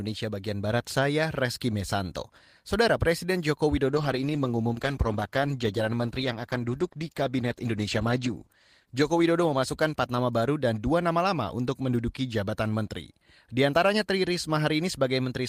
Indonesia bagian Barat, saya Reski Mesanto. Saudara Presiden Joko Widodo hari ini mengumumkan perombakan jajaran menteri yang akan duduk di Kabinet Indonesia Maju. Joko Widodo memasukkan empat nama baru dan dua nama lama untuk menduduki jabatan menteri. Di antaranya Tri Risma hari ini sebagai Menteri